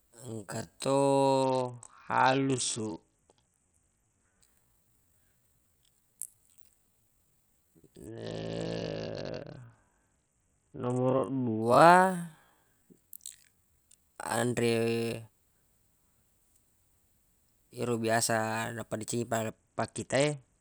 engka to halusu nomoroq dua anre yero biasa napadecengi pakkita e